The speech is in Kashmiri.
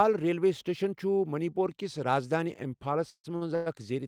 ریلوے سٹیشن چھُ منی پوٗر کِس راز دٲنۍ امپھالس منٛز اکھ زیر